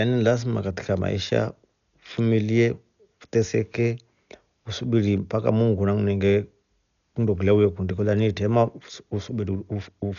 Yani lasma katika maisha ufumilie, uteseke, usubirie mpaka muungu nakuniinge nndo kilya we kundi kolya ni itrema usubiri uf uf